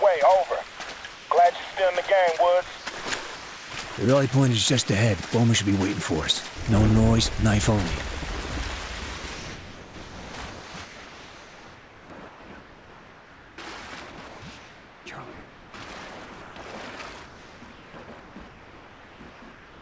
way. Over. Glad you're still in the game, Woods. The rally point is just ahead. Bowman should be waiting for us. No noise, knife only.